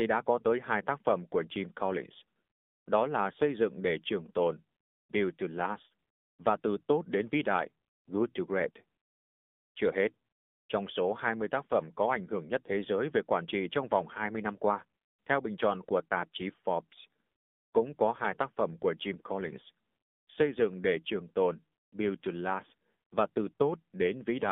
thì đã có tới hai tác phẩm của Jim Collins. Đó là Xây dựng để trường tồn, Build to Last, và Từ tốt đến vĩ đại, Good to Great. Chưa hết, trong số 20 tác phẩm có ảnh hưởng nhất thế giới về quản trị trong vòng 20 năm qua, theo bình chọn của tạp chí Forbes, cũng có hai tác phẩm của Jim Collins, Xây dựng để trường tồn, Build to Last và Từ tốt đến vĩ đại,